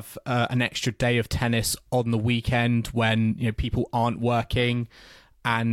have uh, an extra day of tennis on the weekend when you know people aren't working and